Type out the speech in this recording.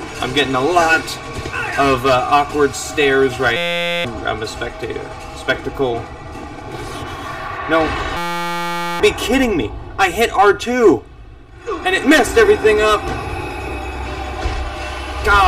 I'm getting a lot of uh, awkward stairs right I'm a spectator. Spectacle. No. be kidding me! I hit R2! And it messed everything up!